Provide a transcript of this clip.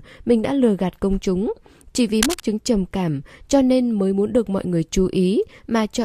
mình đã lừa gạt công chúng. Chỉ vì mắc chứng trầm cảm cho nên mới muốn được mọi người chú ý mà chọn